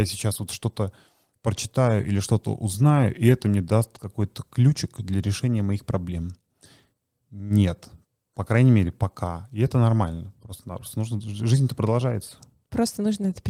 сейчас вот что-то прочитаю или что-то узнаю, и это мне даст какой-то ключик для решения моих проблем. Нет. По крайней мере, пока. И это нормально. Просто-напросто. Нужно... Жизнь-то продолжается. Просто нужно это